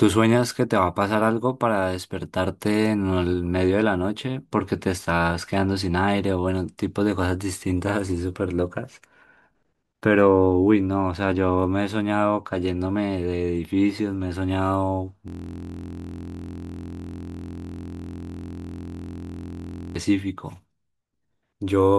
tú sueñas que te va a pasar algo para despertarte en el medio de la noche porque te estás quedando sin aire o bueno, tipos de cosas distintas así súper locas. Pero, uy, no, o sea, yo me he soñado cayéndome de edificios, me he soñado un específico.